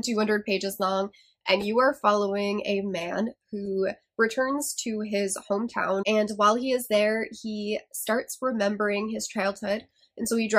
200 pages long, and you are following a man who returns to his hometown. And while he is there, he starts remembering his childhood. And so he